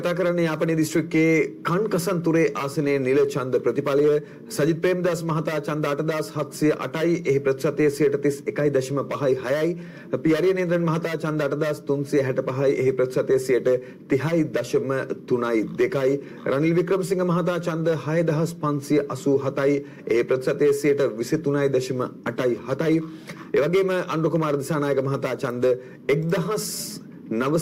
කතා කරන්නේ ආපනය දිස්ත්‍රික්කේ කන්කසන්තුරේ ආසනය නිල චන්ද ප්‍රතිඵලය සජිත් ප්‍රේම්දස් මහතා චන්ද අටදස් හත්සය අටයි එහි ප්‍රතිශතය සයට තිස් එකයි දශම පහයි හයයි පියරිය නේදන් මහතා චන්ද අටදස් තුන්සේ හැට පහයි එහි ප්‍රතිශතය සයට තිහයි දශම තුනයි දෙකයි රනිල් වික්‍රමසිංහ මහතා චන්ද හයදහස් පන්සිය අසූහ 7යි ඒ ප්‍රතිශතය 23.87යි ඒ වගේම අනුර කුමාර දිසානායක මහතා ඡන්ද 1935යි